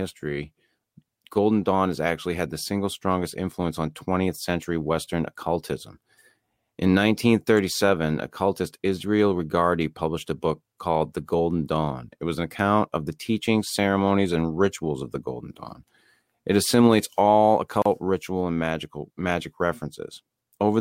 history, Golden Dawn has actually had the single strongest influence on 20th century Western occultism. In 1937, occultist Israel Regardie published a book called The Golden Dawn. It was an account of the teachings, ceremonies, and rituals of the Golden Dawn. It assimilates all occult ritual and magical magic references. Over